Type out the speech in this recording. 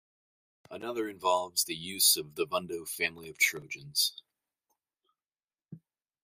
Another involves the use of the Vundo family of trojans.